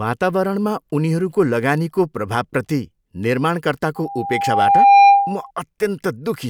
वातावरणमा उनीहरूको लगानीको प्रभावप्रति निर्माणकर्ताको उपेक्षाबाट म अत्यन्त दुखी